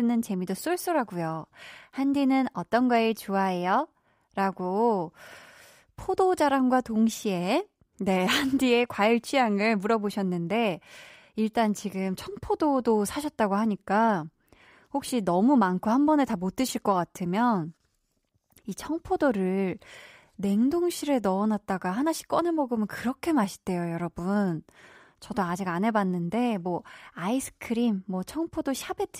듣는 재미도 쏠쏠하고요. 한디는 어떤 과일 좋아해요? 라고 포도 자랑과 동시에 네, 한디의 과일 취향을 물어보셨는데 일단 지금 청포도도 사셨다고 하니까 혹시 너무 많고 한 번에 다 못 드실 것 같으면 이 청포도를 냉동실에 넣어놨다가 하나씩 꺼내 먹으면 그렇게 맛있대요, 여러분. 저도 아직 안 해봤는데, 뭐, 아이스크림, 뭐, 청포도 샤베트